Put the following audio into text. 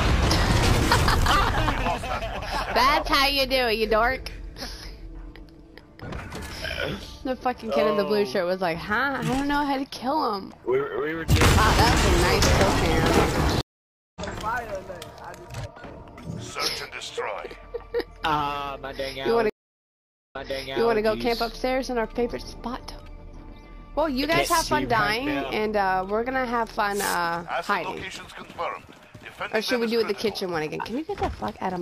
That's how you do it, you dork. The fucking kid oh. in the blue oh. shirt was like, huh? I don't know how to kill him. We were, we were just... Wow, oh, that's kill cam. Search and destroy. Ah, uh, my dang You want to go camp upstairs in our favorite spot? Well, you guys have fun dying, and uh, we're gonna have fun uh, hiding. locations confirmed. Or should we do it the kitchen one again? Can we get the fuck out of